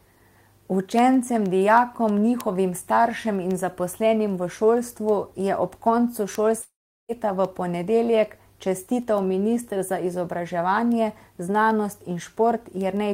Učencem, dijakom, njihovim staršem in zaposlenim v šolstvu je ob koncu šolskega leta v ponedeljek čestital minister za izobraževanje, znanost in šport Jernej